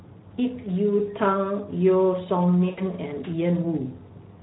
Ip Yiu Tung Yeo Song Nian and Ian Woo